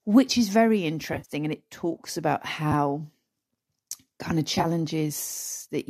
which is very interesting. And it talks about how kind of challenges that